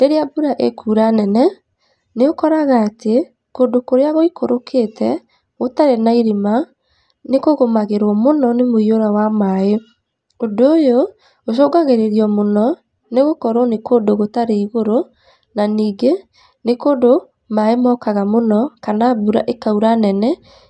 rĩrĩa mbura ĩkura nene, nĩũkoraga atĩ, kũndũ kũrĩa gũikũrũkĩte, gũtarĩ na irĩma, nĩkũgũmagĩrwo mũno nĩ mũiyũro wa maaĩ. Ũndũ ũyũ, ũcũngagĩrĩrio mũno, nĩgũkorwo nĩ kũndũ gũtarĩ igũrũ, na ningĩ, nĩ kũndũ, maaĩ mokaga mũno, kana mbura ĩkaura nene,